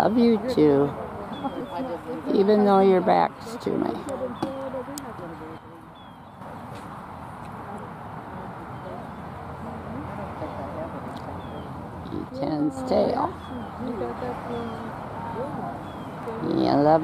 you two, even though your back's to me. ten's tail. The eleven's